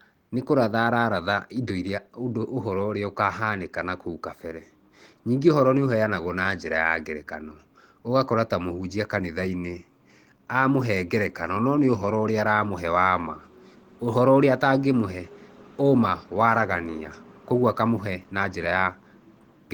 nĩ kũratha araratha, indo iria, ũndũ, ũhoro ũrĩa ũkahanĩka na kũu kabere. Nĩngĩ ũhoro nĩ ũheanagwo na njĩra ya ngerekano. Ũgakora ta mũhunjia kanitha-inĩ, amũhe ngerekano, no nĩ ũhoro ũrĩa aramũhe wa ma, ũhoro ũrĩa atangĩmũhe ũma waragania, koguo akamũhe na njĩra ya